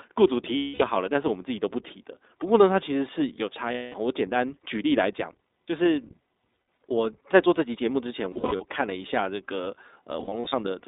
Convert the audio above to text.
雇主提好了，但是我们自己都不提的。不过呢，它其实是有差我简单举例来讲，就是我在做这集节目之前，我有看了一下这个呃网络上的这